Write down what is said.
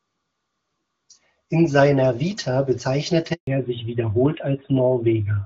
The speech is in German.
In seiner Vita bezeichnete er sich wiederholt als Norweger.